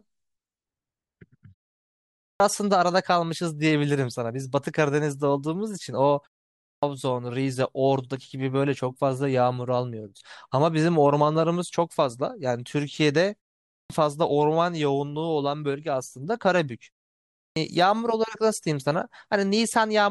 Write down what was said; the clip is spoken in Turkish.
aslında arada kalmışız diyebilirim sana. Biz Batı Karadeniz'de olduğumuz için o Trabzon, Rize, Ordu'daki gibi böyle çok fazla yağmur almıyoruz. Ama bizim ormanlarımız çok fazla. Yani Türkiye'de fazla orman yoğunluğu olan bölge aslında Karabük. Hani yağmur olarak nasıl diyeyim sana? Hani Nisan